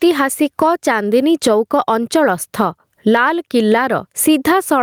ଐତିହାସିକ ଚାନ୍ଦିନୀ ଚୌକ ଅଞ୍ଚଳସ୍ଥ ଲାଲକିଲ୍ଲାର ସିଧାସଳଖ